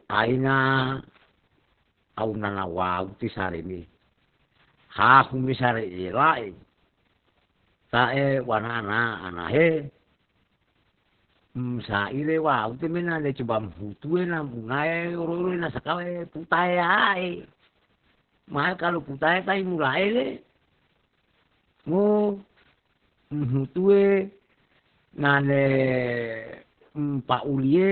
Aina aunana waute sare me, hahu me sare ela'e, ta'e wana ana anahe umsaire waute mena coba mhutuwe munae roroe na sakawa ye putae yae, ma'e kalu putae tau mulae le? Mo umhutuwe nane umpauliye,